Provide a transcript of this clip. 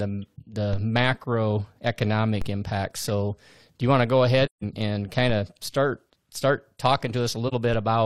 the, the macroeconomic impacts. So, do you want to go ahead and, and kind of start? Start talking to us a little bit about